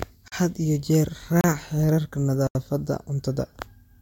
Had iyo jeer raac xeerarka nadaafadda cuntada.